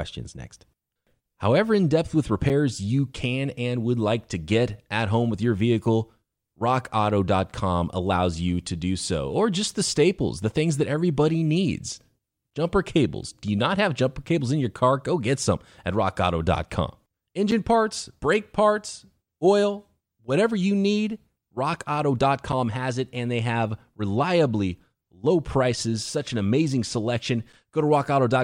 questions next. However, in depth with repairs you can and would like to get at home with your vehicle, rockauto.com allows you to do so. Or just the staples, the things that everybody needs. Jumper cables. Do you not have jumper cables in your car? Go get some at rockauto.com. Engine parts, brake parts, oil, whatever you need, rockauto.com has it, and they have reliably low prices, such an amazing selection. Go to rockauto.com.